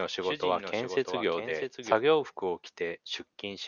主人の仕事は、建築業で、作業服を着て、出勤し